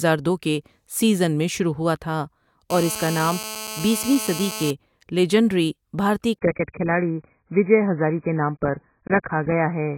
ہزار دو کے سیزن میں شروع ہوا تھا اور اس کا نام بیسویں صدی کے لیجنڈری بھارتی کرکٹ کھلاڑی وجے ہزارے کے نام پر رکھا گیا ہے